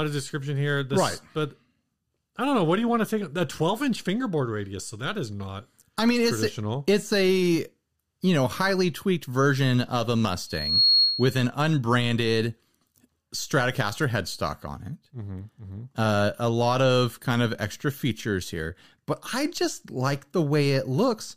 of description here. This, right. But I don't know. What do you want to think? The 12 inch fingerboard radius. So that is not I mean, it's A, it's a, you know, highly tweaked version of a Mustang with an unbranded Stratocaster headstock on it. Mm-hmm, mm-hmm. Uh, a lot of kind of extra features here, but I just like the way it looks.